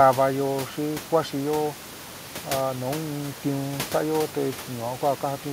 xi kuaxiyó a nu in ntiun sa'ayo te ñua ka jaatiunyó